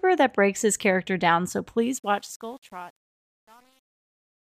that breaks his character down, so please watch Skull Trot Donnie, The Rise of